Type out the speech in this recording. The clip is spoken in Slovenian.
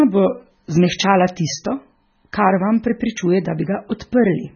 bo zmehčala tisto, kar vam preprečuje, da bi ga odprli.